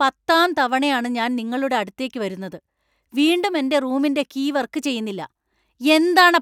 പത്താം തവണയാണ് ഞാൻ നിങ്ങളുടെ അടുത്തേക്ക് വരുന്നത്. വീണ്ടും എന്‍റെ റൂമിന്‍റെ കീ വർക്ക് ചെയ്യൂന്നില്ല . എന്താണപ്പാ